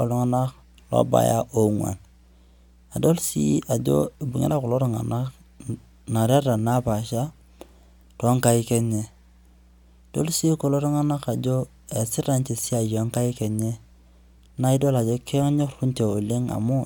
oltung'anak oobaya oong'wan. Nadol sii ajo ibung'ita kulo tung'anak nareta napaasha toonkaik enye. Idol sii kulo tung'anak ajo eesita ninche esiai onkaik enye naa idol ajo kenyorr ninche oleng amu